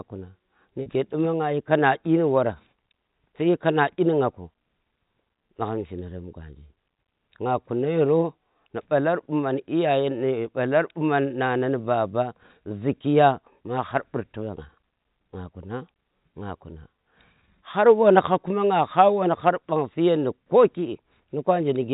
kuna nige kuma nga shi kanaɗi ni wara ti shi kanaɗi ni nga ku, magham zhinarem gwanji nga kuna yaro. ni ɓalar bu man nana ni baba zii ki ya nga har ɓurbi ɓang, nga kuma nga kuna har wan har ɓang siyen ni koki nduk anje nige